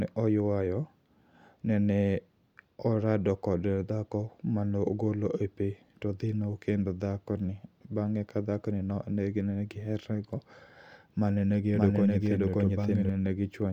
oywayo, nene orado kod dhako mano ogolo e pi. Todhi nokendo dhako ni, bang'e ka dhako ni ne giherore go mane giyudo go nyithindo. To bang'e ne gichwanyore